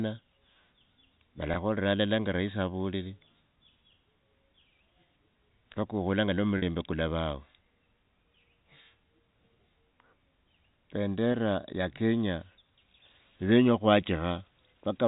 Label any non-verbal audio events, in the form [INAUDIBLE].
valakhora alala shinga raisi avolile, baka khula enga lwa mulembe kulivao. Pendera ya kenya, nivenya okhwachikha, [NOISE] paka